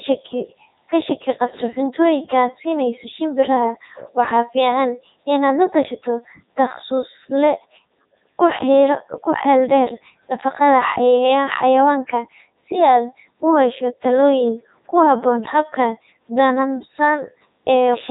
ka shaki qabto cuntooyinka aad siinayso shimbiraha, waxaa fiican inaad la tashato takhasusle ku xeel dheer nafaqada xayawaanka si aad u hesho talooyin ku habboon. Habkan nidaamsan ee